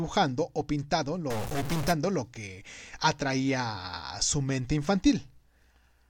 dibujando o, pintado o pintando lo que atraía su mente infantil.